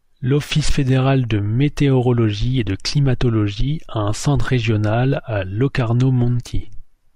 L'office fédéral de météorologie et de climatologie a un centre régional à Locarno-Monti.